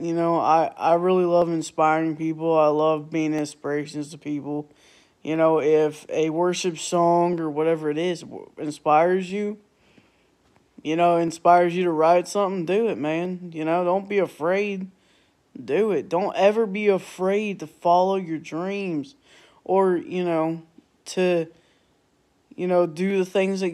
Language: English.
You know, I, I really love inspiring people, I love being inspirations to people. You know, if a worship song or whatever it is inspires you, you know, inspires you to write something, do it, man. You know, don't be afraid. Do it. Don't ever be afraid to follow your dreams or, you know, to, you know, do the things that